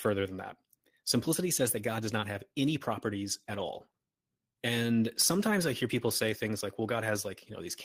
further than that. Simplicity says that God does not have any properties at all. And sometimes I hear people say things like, well, God has like, you know, these